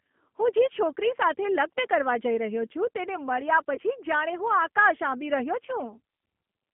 હું જે છોકરી સાથે લગ્ન કરવા જઈ રહ્યો છું, તેને મળ્યા પછી જાણે હું આકાશ આંબી રહ્યો છું.